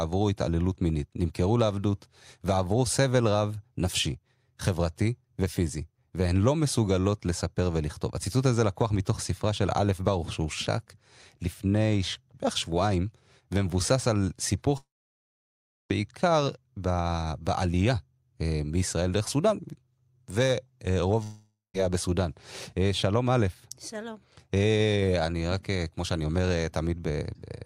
שעברו התעללות מינית, נמכרו לעבדות, ועברו סבל רב נפשי, חברתי ופיזי, והן לא מסוגלות לספר ולכתוב. הציטוט הזה לקוח מתוך ספרה של א' ברוך, שהושק לפני בערך שבועיים, ומבוסס על סיפור בעיקר ב... בעלייה מישראל אה, דרך סודאן, ורוב חייה בסודאן. אה, שלום א'. שלום. אה, אני רק, כמו שאני אומר תמיד ב,